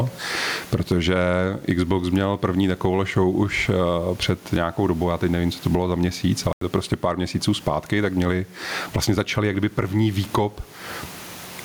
protože Xbox měl první takovou show už eh, před nějakou dobou, já teď nevím, co to bylo za měsíc, ale to prostě pár měsíců zpátky, tak měli, vlastně začali jak kdyby první výkop